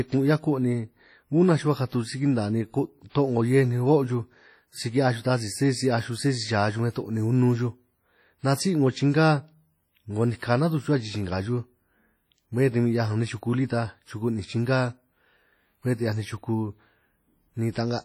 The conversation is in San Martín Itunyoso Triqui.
che' tin hiakuj ni unanj xuj, huaj katu xuj riki nna ni ko' too' 'ngo hiej ni o' chuj, si ki'hiaj xuj taj si sé si'hiaj xuj sé si cha chuj huin to', ni unun xuj nasí' 'ngo chinga 'ngo nika natuj chuhua si-chinga xuj, bé ta huin 'hiaj nej chuku lí ta chuku 'ninj chingá bé ta 'hiaj nej chuku ni'in tanga'.